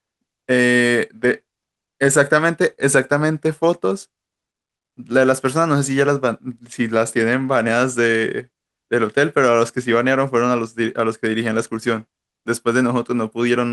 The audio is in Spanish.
Eh, de exactamente, exactamente fotos de las personas. No sé si ya las ban- si las tienen baneadas de, del hotel, pero a los que sí banearon fueron a los, di- a los que dirigían la excursión. Después de nosotros no pudieron